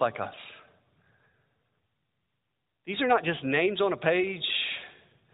like us. These are not just names on a page,